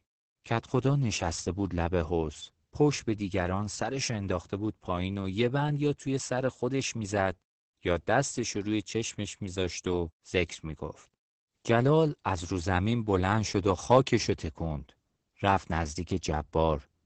کت خدا نشسته بود لبه حوز. پشت به دیگران سرش انداخته بود پایین و یه بند یا توی سر خودش میزد یا دستش روی چشمش میذاشت و ذکر میگفت. جلال از رو زمین بلند شد و خاکشو تکوند. رفت نزدیک جبار.